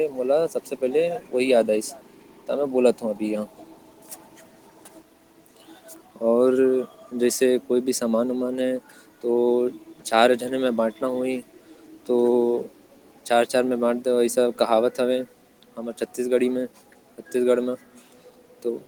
याद आएल।